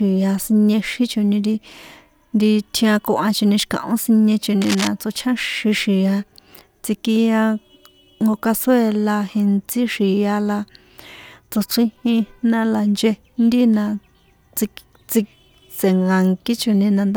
xia siniexíchoni ri nri tjiankohanchoni xi̱kaho siniechoni na tsochjáxin xia tsikia jnko cazuela jintsí xia la tsochrijin jna la nchejnti na tsi tsi tse̱nka̱nkíchoni na ndá